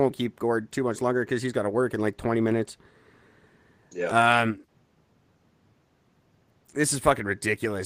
won't keep Gord too much longer because he's got to work in like twenty minutes. Yeah. Um. This is fucking ridiculous.